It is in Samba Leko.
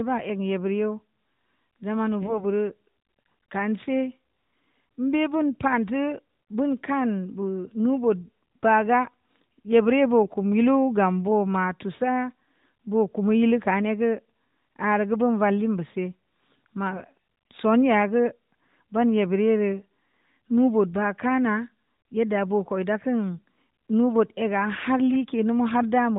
ba ēk yē bē rēu dlama nu vō be reu kan si bii bun pantii bun kan bu nu bōot pa ga ye bireu bōo ko mi yeluo gam bōo ma tu sa bo kumu ii lil kanē gə ar gō bun valim mbe se' sone' gə banē bireu mu bōt ba kana yeddə bu ko ii da kan mu bōt a ga har le' ke' nu mu har da